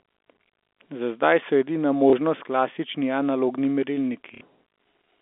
Za zdaj so edina možnost klasični analogni merilniki.